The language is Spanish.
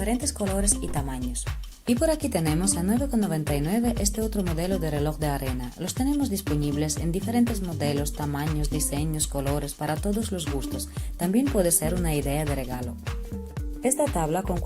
diferentes colores y tamaños. Y por aquí tenemos a 9,99 este otro modelo de reloj de arena. Los tenemos disponibles en diferentes modelos, tamaños, diseños, colores, para todos los gustos. También puede ser una idea de regalo. Esta tabla con